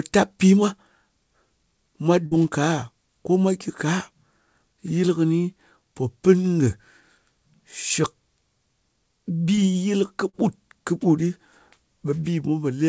tap pi mwa, mwa dung ka? Ko mwa gyi ka? Yɨl kɨni po pɨn kɨ shɨk, bi yɨl kɨɓut ɗɨ, ɓe bì mu pò